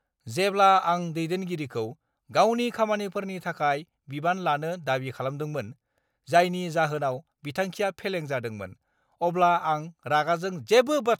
जेब्ला आं दैदेनगिरिखौ गावनि खामानिफोरनि थाखाय बिबान लानो दाबि खालामदोंमोन, जायनि जाहोनाव बिथांखिया फेलें जादोंमोन, अब्ला आं रागाजों जेबो